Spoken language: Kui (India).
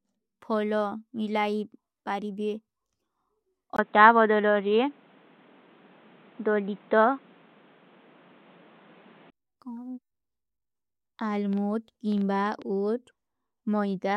ଫଲା ମିଲାଈ ପାରୀବେ। ଅତା ବଦଲାରେ ଦୋ ଲିଟା କାନ। ଆଲମୋଦ ଗିଂବା ଓଟ ମାଈଦା